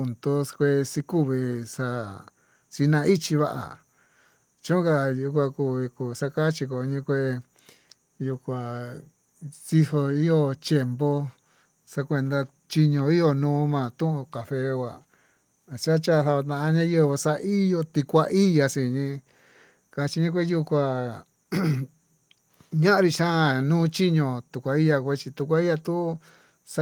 puntu kues xii kuvix, ha'a xhinaichí va'a, chonka yika kui kui xakachi koñii kué yo'ó kuá xhiko yo'o tiempo xakuenta chiñoituma tumuu café onguá axacha oya'a ho ñañii kuenuu xaíyo tikua iya'á xiñii kaxhiñe yuu kuá ujun ñanricha'a yuu chiñó tuu kua iha vechí tuu kua ihá yoo